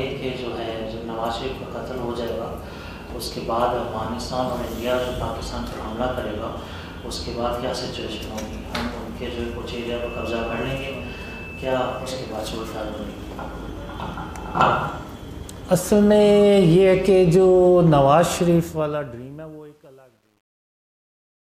है कि जो है जब नवाज शरीफ का कत्ल हो जाएगा उसके बाद अफगानिस्तान और इंडिया जो पाकिस्तान पर हमला करेगा उसके बाद क्या सिचुएशन होगी हम उनके जो कुछ एरिया पर कब्जा कर लेंगे क्या उसके बाद सूरत हाल होगी असल में ये है कि जो नवाज़ शरीफ वाला ड्रीम है वो एक अलग ड्रीम है वो